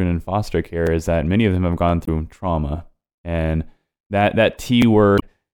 in foster care is that many of them have gone through trauma, and that that T word